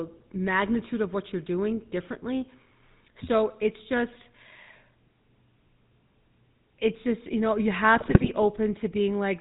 magnitude of what you're doing differently. So it's just it's just you know you have to be open to being like